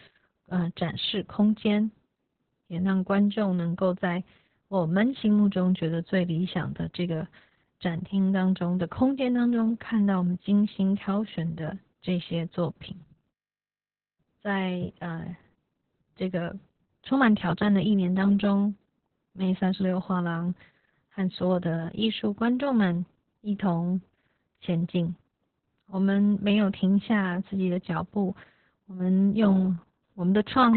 呃展示空间，也让观众能够在。我们心目中觉得最理想的这个展厅当中的空间当中，看到我们精心挑选的这些作品，在呃这个充满挑战的一年当中，梅三十六画廊和所有的艺术观众们一同前进。我们没有停下自己的脚步，我们用我们的创